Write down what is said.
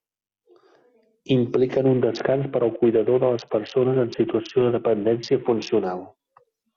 Impliquen un descans per al cuidador de les persones en situació de dependència funcional.